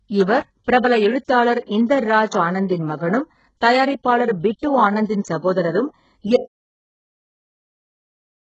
இவர் பிரபல எழுத்தாளர் இந்தர் ராஜ் ஆனந்தின் மகனும், தயாரிப்பாளர் பிட்டு ஆனந்தின் சகோதரரும்,